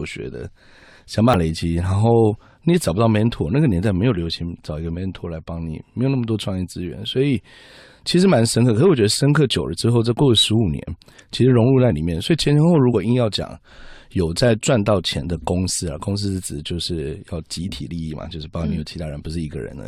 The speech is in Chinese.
学的，想办法累积。然后你也找不到 mentor，那个年代没有流行找一个 mentor 来帮你，没有那么多创业资源，所以其实蛮深刻。可是我觉得深刻久了之后，这过了十五年，其实融入在里面。所以前前后后，如果硬要讲有在赚到钱的公司啊，公司是指就是要集体利益嘛，就是包括你有其他人，不是一个人